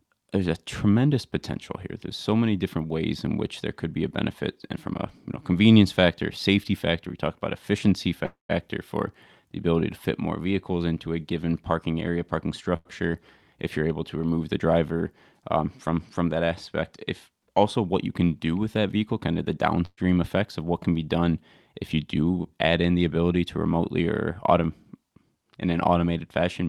there's a tremendous potential here. There's so many different ways in which there could be a benefit, and from a you know, convenience factor, safety factor, we talked about efficiency factor for the ability to fit more vehicles into a given parking area, parking structure. If you're able to remove the driver um, from from that aspect, if also what you can do with that vehicle, kind of the downstream effects of what can be done if you do add in the ability to remotely or autom- in an automated fashion